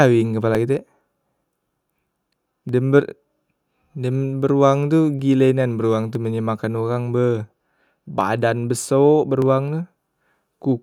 careng kepalak kitek, dem be dem beruang tu gile nian beruang tu men ye makan urang beh badan besok beruang tu kukuk